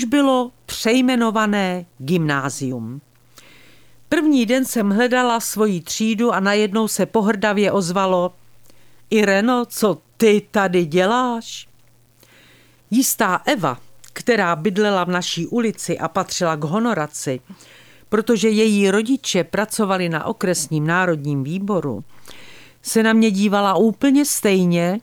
bylo přejmenované gymnázium. První den jsem hledala svoji třídu a najednou se pohrdavě ozvalo Ireno, co ty tady děláš? Jistá Eva, která bydlela v naší ulici a patřila k honoraci, protože její rodiče pracovali na okresním národním výboru, se na mě dívala úplně stejně